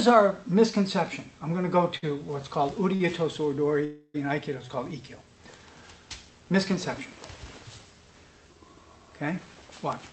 our misconception. I'm going to go to what's called Udiatosu Odori, in Aikido it's called Ikkyo. Misconception. Okay? What?